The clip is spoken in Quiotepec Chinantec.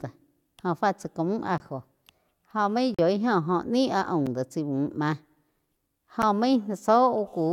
do joh fá tsá ká múh ajo jo main yoi óh nih áh aum do chaí búh máh jóh main zóh úh kuh